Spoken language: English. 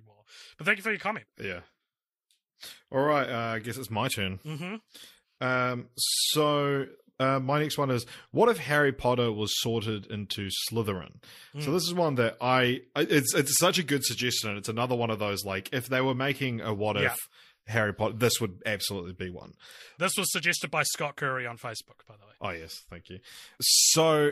anymore. But thank you for your comment. Yeah. All right, uh, I guess it's my turn. Mm-hmm. Um, so uh, my next one is what if Harry Potter was sorted into Slytherin? Mm. So this is one that I it's it's such a good suggestion. It's another one of those like if they were making a what yeah. if Harry Potter, this would absolutely be one. This was suggested by Scott Curry on Facebook, by the way. Oh yes, thank you. So,